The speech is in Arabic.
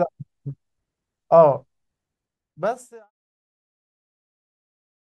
اه بس عارف لما تيجي تبقى انت الناس تقول لك انت